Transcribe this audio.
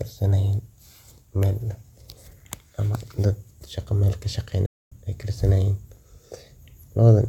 karsanayin oo dad mel kashaqeynayin ay karsanayin .Labadan